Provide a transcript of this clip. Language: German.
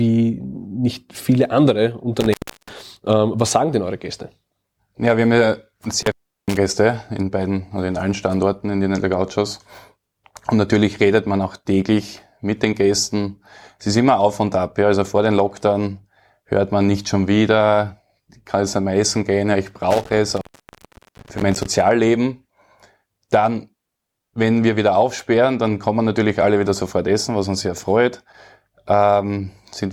wie nicht viele andere Unternehmer. Ähm, was sagen denn eure Gäste? Ja, wir haben ja sehr Stammgäste in beiden oder in allen Standorten in den El Gauchos. Und natürlich redet man auch täglich mit den Gästen. Es ist immer auf und ab. Ja. Also vor den Lockdown hört man nicht schon wieder, ich kann es einmal essen gehen, ja, ich brauche Sozialleben. Dann, wenn wir wieder aufsperren, dann kommen natürlich alle wieder sofort essen, was uns sehr freut. Ähm, sind